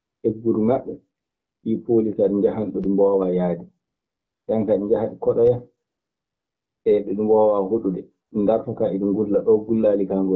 egguru maɓɓe, ɗii pooli kaa ɗi njahan ɗo ɗi mboowaa yaade nde kaa ɗi njahan ɗi koɗoya ɗo ɗi mboowaa hoɗude. Ndarto kaa eɗi ngulla ɗoo gullaali